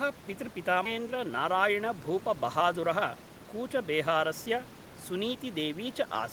पितृपितामहौ नृपेन्द्रनारायणभूपबहादुरः कूचबेहारस्य सुनीतिदेवी च आसीत्